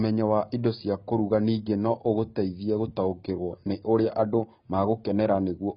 Ũmenyo wa indo cia kũruga ningĩ no ũgũteithie gũtaũkĩrũo nĩ ũrĩa andũ magũkenera nĩguo